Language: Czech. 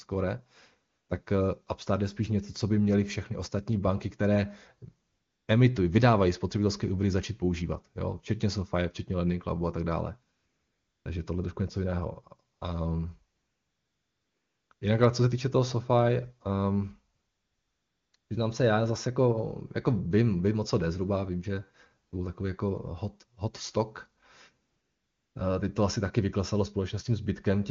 score, tak eh, Upstart je spíš něco, co by měly všechny ostatní banky, které emitují, vydávají spotřebitelské úvěry, začít používat. Jo? Včetně SoFi, včetně Lending Clubu a tak dále. Takže tohle je trošku něco jiného. Um, jinak, ale co se týče toho SoFi, um, přiznám se, já zase jako, jako vím, vím, o co jde zhruba, vím, že to byl takový jako hot, hot stock, Eh, teď to asi taky vyklesalo společně s tím zbytkem